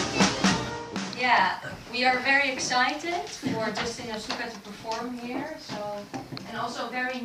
We are very excited for Justin Nozuka to perform here, so, and also very